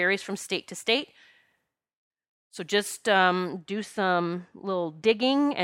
varies from state to state so just um, do some little digging